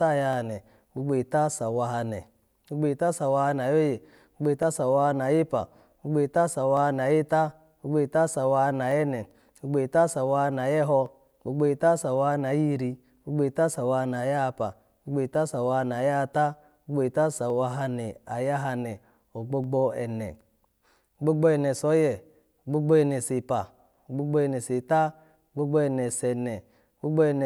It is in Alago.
ayahane, gbogbo eta sawahane, gbogbo eta sawahane ayoye, gbogbo eta sawahane ayepa, gbogbo eta sawahane ayeta, gbogbo eta sawahane ayene, gbogbo eta sawahane ayeho, gbogbo eta sawahane ayihiri, gbogbo eta sawahane ayahapa, gbogbo eta sawahane ayahapa, gbogbo eta sawahane ayahata, gbogbo eta sawahane ayahane, ogbogbo ene, gbogbo ene soye, gbogbo ene sepa, gbogbo ene seta, gbogbo ene sene, gbogbo ene